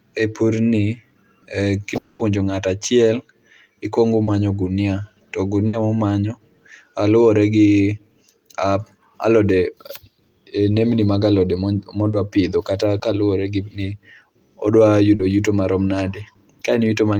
e purni, kidwa puonjo ng'ato achiel ikuongo imanyo ogunia. To ogunia ma umanyo luwore gi ah alode nembni mag alode ma idwa pidho kata ka luwore gi odwa yudo yuto marom nadi. Ka en yuto